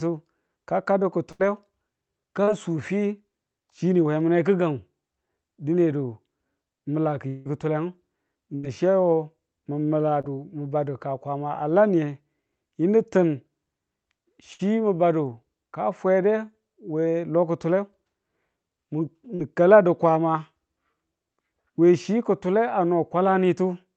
kakadu kutule ka su fi chi nin we mine gi̱gangu dinedu milaku kutulenu nan chi a yo mi miladu mi badu ka kwama a lan niye yinu tin chi mi madu ka fwede we lo kutule, n- n- ni kala a di Kwama we chi kutule ano a kwalamintu,